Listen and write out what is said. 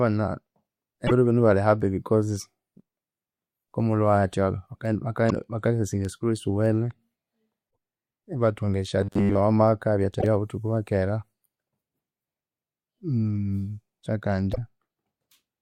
abana ebiru binu bali happy because omughulhu wahatya bakaghe bakaghenda baka accessinga esya sukuru esiwene, ibathunga esya tv omwamaka ebyathabyahu obuthuku obwakera. ekyakandi